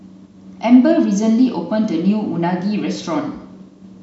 Amber recently opened a new Unagi restaurant